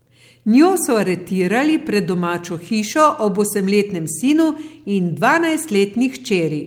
Njo so aretirali pred domačo hišo ob osemletnem sinu in dvanajstletni hčeri.